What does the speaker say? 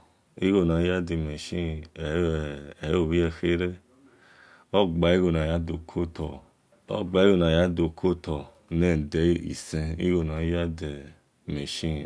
igho nu gjiya dimachine elobhe khere ogba gho na ya dokotor nede igho na ghi ya di machine